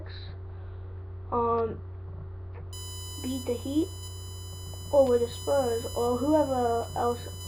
um, beat the Heat or with the Spurs or whoever else